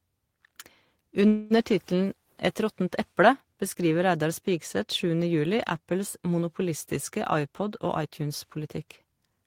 Under tittelen "Et råttent eple" beskriver Reidar Spigseth Apples monopolistiske iPod- og iTunes-politikk.